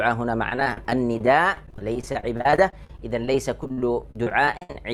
هنا معناه النداء وليس عبادة إذا ليس كل دعاء